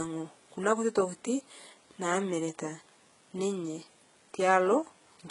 kuna kutii tokitii namiritaa ninye tealo